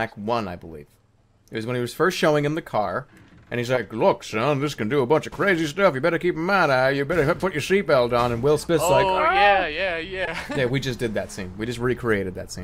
Black One, I believe. It was when he was first showing him the car. And he's like, "Look, son, this can do a bunch of crazy stuff. You better keep in mind. Uh, you better put your seatbelt on." And Will Smith's oh, like, "Oh ah. yeah, yeah, yeah." yeah, we just did that scene. We just recreated that scene.